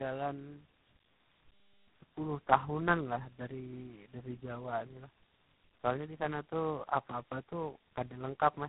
ketinggalan sepuluh tahunan lah dari- dari jawa ni lah. Soalnya di sana tuh apa- apa tuh kada lengkap